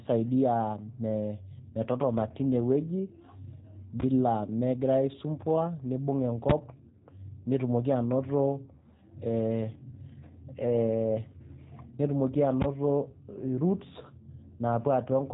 keisaidia me, metotona teine wueji bila megirai aisumpua nibung enkop netumoki anoto ee ee netumoki anoto i roots naapuo atua